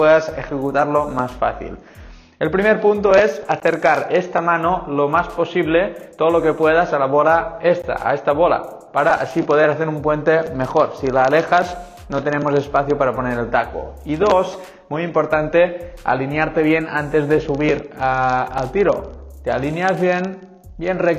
puedas ejecutarlo más fácil. El primer punto es acercar esta mano lo más posible, todo lo que puedas, a la bola esta, a esta bola, para así poder hacer un puente mejor. Si la alejas, no tenemos espacio para poner el taco. Y dos, muy importante, alinearte bien antes de subir al tiro. Te alineas bien, bien